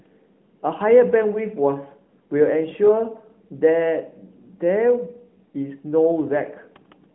a higher bandwidth was will ensure that there is no lack